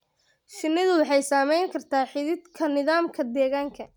Shinnidu waxay saamayn kartaa xidhiidhka nidaamka deegaanka.